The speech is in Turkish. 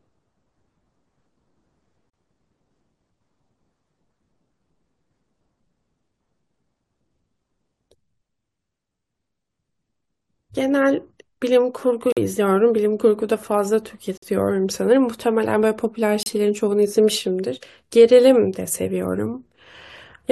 Genel bilim kurgu izliyorum. Bilim kurgu da fazla tüketiyorum sanırım. Muhtemelen böyle popüler şeylerin çoğunu izlemişimdir. Gerilim de seviyorum.